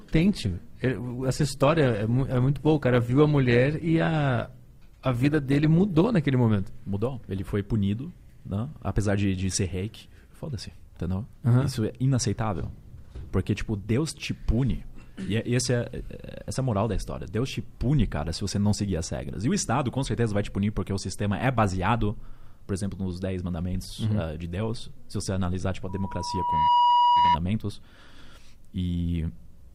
potente. Essa história é, é muito boa. O cara viu a mulher e a a vida dele mudou naquele momento. Mudou. Ele foi punido, né? apesar de, de ser reiki. Foda-se, entendeu? Uhum. Isso é inaceitável. Porque, tipo, Deus te pune. E, é, esse é, é, essa é a moral da história. Deus te pune, cara, se você não seguir as regras. E o Estado, com certeza, vai te punir porque o sistema é baseado, por exemplo, nos 10 mandamentos uhum. uh, de Deus. Se você analisar, tipo, a democracia com os mandamentos. E